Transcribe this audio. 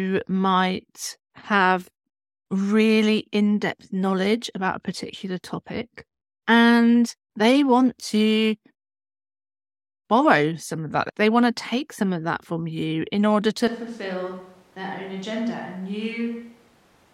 might have really in depth knowledge about a particular topic, and they want to borrow some of that. They want to take some of that from you in order to fulfill their own agenda. And you